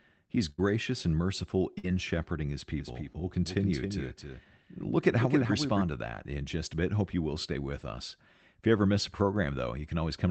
He's gracious and merciful in shepherding His people. We'll continue to look at how we respond to that in just a bit. Hope you will stay with us. If you ever miss a program, though, you can always come